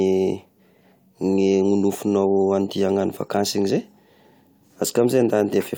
igny, igny no nofignao handia agnano vakansy igny zay! Asika amy izay nda handeha fa